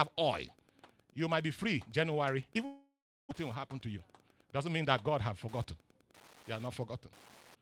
oil. You might be free January, even nothing will happen to you. Doesn't mean that God have forgotten. You are not forgotten.